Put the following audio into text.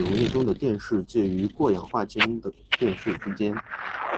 溶液中的电势介于过氧化氢的电势之间。